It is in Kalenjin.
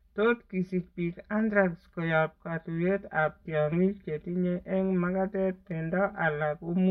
Tot kosich biik anthrax koyob katuyet ab tiongik chetinnye eng' makatet, beendo ala